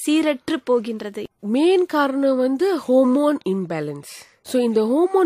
சீரற்று போகின்றது மெயின் காரணம் வந்து ஹோமோன் இம்பேலன்ஸ் ஸோ இந்த ஹோமோன்